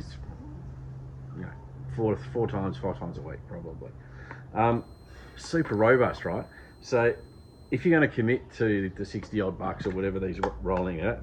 you know, four, four times, five times a week probably. Um, super robust, right? So if you're going to commit to the 60 odd bucks or whatever these are rolling at,